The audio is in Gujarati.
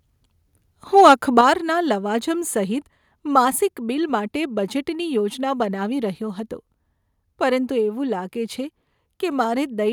હું અખબારના લવાજમ સહિત માસિક બિલ માટે બજેટની યોજના બનાવી રહ્યો હતો, પરંતુ એવું લાગે છે કે મારે